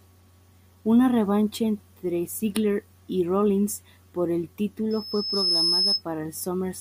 Una revancha entre Ziggler y Rollins por el título fue programada para SummerSlam.